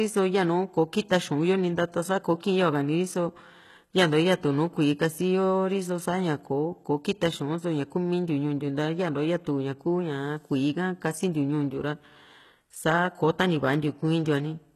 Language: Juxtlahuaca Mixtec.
só yanu kò´o kita xu´un yo ninta ta´sa kò´o kii´n yoa´kai riso yantua yatu nùù kui´i kasiyo riso sa´ña kò´o ko kita xu´un só ña kumintiu ñuu ntiu nira yantua yatu kuu ña kui´i ka kasintiu ñuu ntiu ra